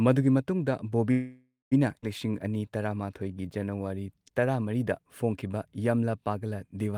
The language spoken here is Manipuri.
ꯃꯗꯨꯒꯤ ꯃꯇꯨꯡꯗ ꯕꯣꯕꯤꯅ ꯂꯤꯁꯤꯡ ꯑꯅꯤ ꯇꯔꯥ ꯃꯥꯊꯣꯏꯒꯤ ꯖꯅꯋꯥꯔꯤ ꯇꯔꯥ ꯃꯔꯤꯗ ꯐꯣꯡꯈꯤꯕ ꯌꯥꯝꯂ ꯄꯒꯂ ꯗꯤꯋꯥꯅꯥ